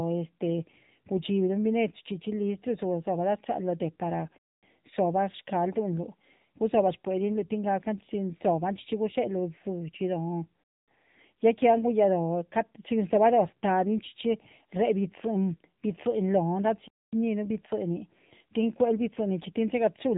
gudxi’birun binechu chixíchi listrula zoba chxarú loh deh par zo’ba caldu’rú gusobarú bue´lahlu ya que chxi zo’ban lo cxhí chxíchi gucharú dzidxi lonh, chin rsobalo rstabin horcxhi riah bicxhiin lonh tiim cuero bixtin cueru bixchinincxh, tin siga chula